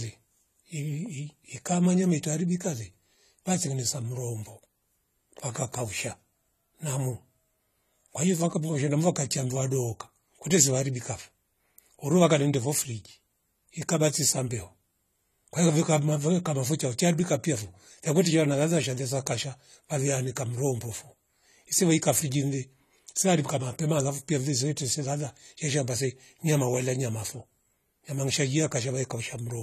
iwiwii ikama nyeme taribika kale basi kunisa mrombo wakakausha namu kwaiva vaka moro shanda mvakatia nduwadooka kute ziwa haribka vo huruwa karinde vo friji ikabiti tisambeo kwao vikama vewe kama vutia uchambia kambiavo changuti shanalaza shazaza kasha vale anika mrombofo isewe ikafriji nle siari mkamapema alafu pia vilishete selala yesha mbaze nyama wela nyama fo nyama wushia kashave kausha mrombo